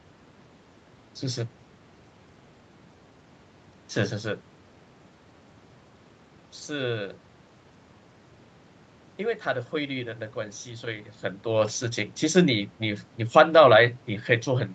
是是是是是是，因为它的汇率的的关系，所以很多事情，其实你你你换到来，你可以做很